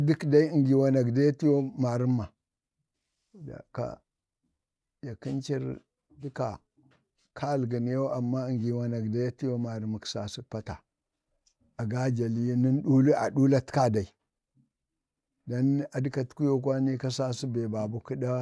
duk dai ngiwanak atiyoo marəmma, saboda haka jak ngiwanak atiyoo marəək sasək pata agaja lii nən dul-a duulat ka dai, don aɗkatkuu yoo kwa niika sasi bee ba bə kədaa